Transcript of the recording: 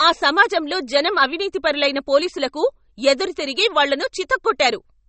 ఆ సమాజంలో జనం అవినీతిపరులైన పోలీసులకు ఎదురుతిరిగి వాళ్ళను చితక్కొట్టారు.